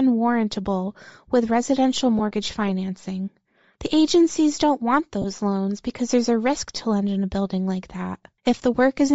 unwarrantable with residential mortgage financing. The agencies don't want those loans because there's a risk to lending a building like that. If the work isn't